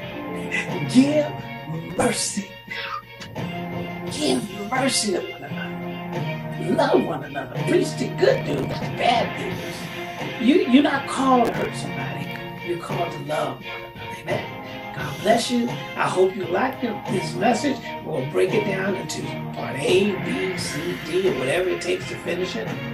Give mercy. Give mercy to one another. Love one another. Preach the good news, not the bad news. You, you're not called to hurt somebody. You're called to love Amen. God bless you. I hope you like this message. We'll break it down into part A, B, C, D, or whatever it takes to finish it.